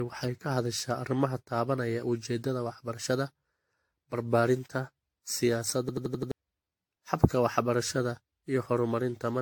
waxay ka hadashaa arrimaha taabanaya ujeedada waxbarashada, barbaarinta, siyaasadda, habka waxbarashada, iyo horumarinta